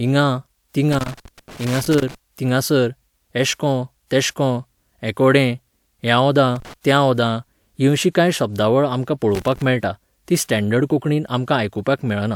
हिंगा, थिंगां, हिंगासर, थिंगासर, एशेको, तेशेको, हेकोडें, ह्या ओद्दा, त्या ओद्दा, ही अशीं कांय शब्दावळ आमकां पळोवपाक मेळटा, ती स्टँडर्ड कोंकणीन आमकां आयकुपाक मेळना